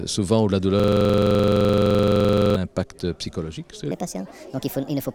souvent, ou la douleur impact psychologique sur les patients. Donc il, il ne faut